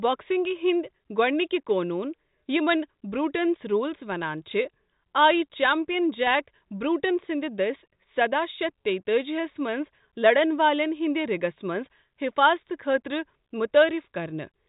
بو٘کسِنٛگہِ ہٕنٛدِ گۄڈنِکہِ قونون، یمن بروٹنز روٗلز ونٛان چھِ، آیہِ چیمپیَن جیک بروٹن سٕندِ دٔسۍ سداہ شیتھ تیتأجی ہس منٛز لڈن والین ہٕنٛدِ رِگس منٛز حفاظتہٕ خٲطرٕ متعارف کرنہٕ